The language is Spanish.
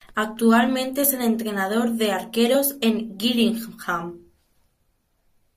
Actualmente es el entrenador de arqueros en Gillingham.